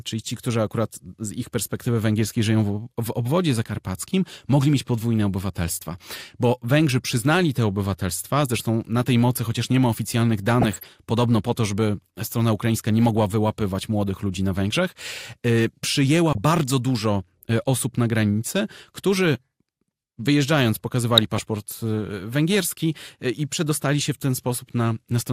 czyli ci, którzy akurat z ich perspektywy węgierskiej żyją w obwodzie zakarpackim, mogli mieć podwójne obywatelstwa. Bo Węgrzy przyznali te obywatelstwa, zresztą na tej mocy, chociaż nie ma oficjalnych danych, podobno po to, żeby strona ukraińska nie mogła wyłapywać młodych ludzi na Węgrzech, przyjęła bardzo dużo osób na granicy, którzy wyjeżdżając pokazywali paszport y, węgierski y, i przedostali się w ten sposób na, na stronę